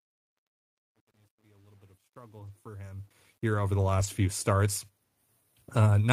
three walks. That continues to be a little bit of struggle for him here over the last few starts. Uh,